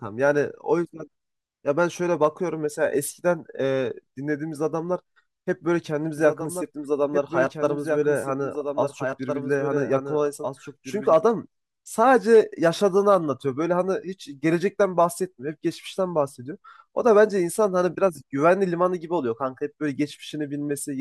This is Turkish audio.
Kankam yani o yüzden Ya ben şöyle bakıyorum mesela eskiden e, dinlediğimiz adamlar hep böyle kendimize yakın hissettiğimiz adamlar. Hayatlarımız böyle hani az çok birbiriyle hani yakın olan insan. Çünkü adam sadece yaşadığını anlatıyor. Böyle hani hiç gelecekten bahsetmiyor. Hep geçmişten bahsediyor. O da bence insan hani biraz güvenli limanı gibi oluyor kanka. Hep böyle geçmişini bilmesi,